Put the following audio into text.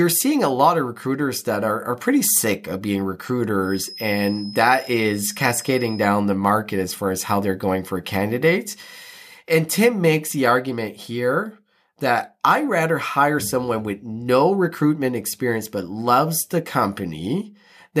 seeing a lot of recruiters that are, are pretty sick of being recruiters, and that is cascading down the market as far as how they're going for candidates. And Tim makes the argument here that I rather hire someone with no recruitment experience but loves the company